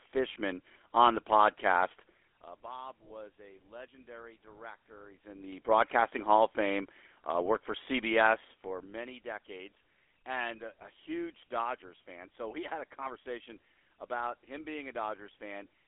Fishman on the podcast. Uh, Bob was a legendary director. He's in the Broadcasting Hall of Fame, uh, worked for CBS for many decades, and a, a huge Dodgers fan. So we had a conversation about him being a Dodgers fan,